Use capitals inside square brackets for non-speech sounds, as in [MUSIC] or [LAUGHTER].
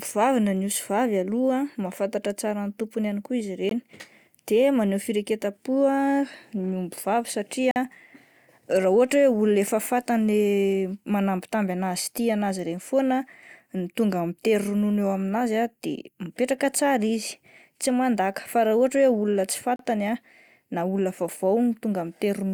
vavy na ny osy vavy aloha mahafantatra tsara ny tompony ihany koa izy ireny [NOISE] de maneho fireketam-po ah ny omby vavy satria raha ohatra hoe olona efa fantany, le manambitamby an'azy sy tia an'azy reny foana no tonga mitery ronono eo amin'azy ah de mipetraka tsara izy, tsy mandaka fa raha ohatra hoe olona tsy fantany ah, na olona vaovao no tonga mitery